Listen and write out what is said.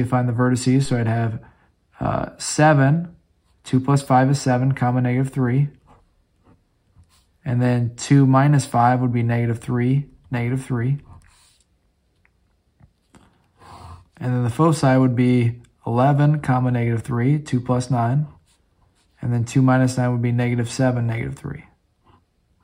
find the vertices. So I'd have uh, 7, 2 plus 5 is 7, comma negative 3. And then 2 minus 5 would be negative 3, negative 3. And then the foci would be 11, comma negative 3, 2 plus 9. And then 2 minus 9 would be negative 7, negative 3.